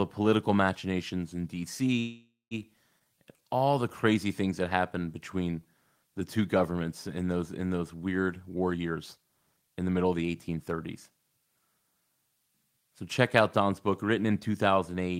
the political machinations in D.C., all the crazy things that happened between the two governments in those in those weird war years in the middle of the 1830s. So check out Don's book, written in 2008.